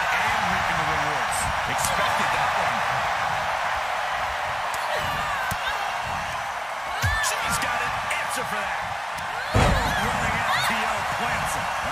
and reaping the rewards. Expected that one. She's got an answer for that. running out, Theo plants it.